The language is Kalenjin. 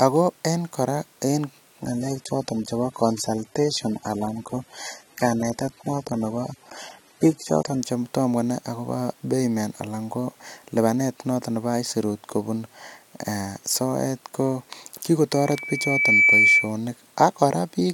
ago en kora en ng'alek choton chebo consultation anan ko kanetet noton nebo biik choton che tom konai agobo payment alan ko lipanet noton nebo aisurut kobun soet ko kigotoret bichoton boiisonik ak kora biik